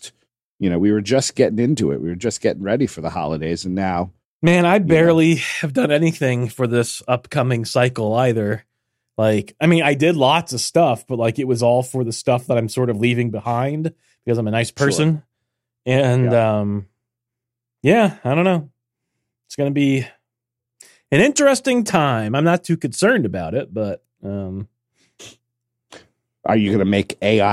you know, we were just getting into it. We were just getting ready for the holidays. And now, man, I barely know. have done anything for this upcoming cycle either. Like, I mean, I did lots of stuff, but like it was all for the stuff that I'm sort of leaving behind because I'm a nice person. Sure. And yeah. um yeah, I don't know. It's going to be an interesting time. I'm not too concerned about it, but um are you going to make AI